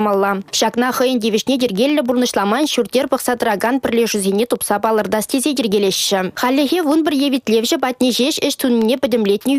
бамалла Шакна хыйын девишне дергеллі бурнышламан шүртер бұқсатыраган бірле тупса балырда стезе дергелешші. Халлехе вун бір евитлевші батне жеш эш түніне бідімлетне